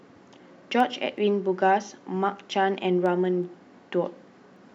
George Edwin Bogaars Mark Chan and Raman Daud